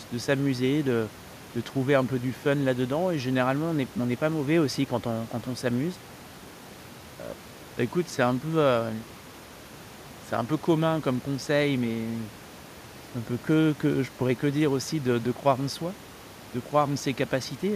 s'amuser, de, de, trouver un peu du fun là-dedans. Et généralement, on n'est pas mauvais aussi quand on, quand on s'amuse. Euh, écoute, c'est un peu euh, c'est un peu commun comme conseil, mais je ne peux que, que je pourrais que dire aussi de, de, croire en soi, de croire en ses capacités.